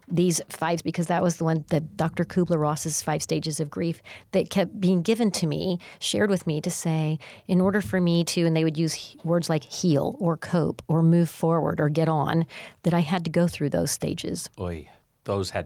these five because that was the one that Dr. Kubler Ross's five stages of grief that kept being given to me, shared with me to say, in order for me to, and they would use words like heal or cope or move forward or get on, that I had to go through those stages. Oy, those had